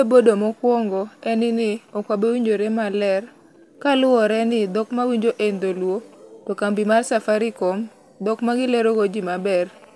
mabobedo mokuongo en ni okwabi winjore maler, kaluwore ni dhok mawinjo en dholuo. To kambi mar safaricom, dhok ma gilero go ji maber